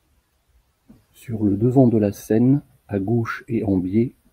Sur le devant de la scène, à gauche et en biais,